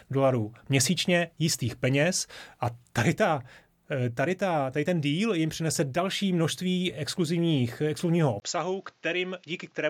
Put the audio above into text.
dolarů měsíčně jistých peněz a tady ta eh, Tady, ta, tady ten díl jim přinese další množství exkluzivních, exkluzivního obsahu, kterým, díky kterému